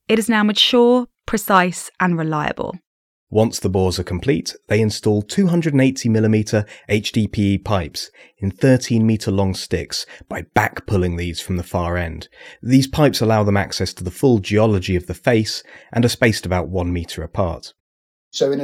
It is now mature, precise, and reliable. Once the bores are complete, they install 280mm HDPE pipes in 13 metre long sticks by back pulling these from the far end. These pipes allow them access to the full geology of the face and are spaced about one metre apart. So, in a